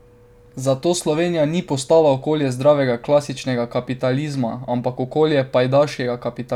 Zato Slovenija ni postala okolje zdravega klasičnega kapitalizma, ampak okolje pajdaškega